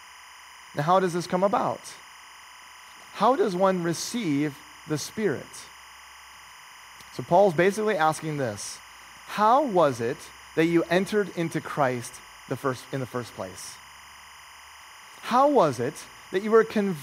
Now, how does this come about? How does one receive the Spirit? So, Paul's basically asking this How was it that you entered into Christ the first, in the first place? How was it that you were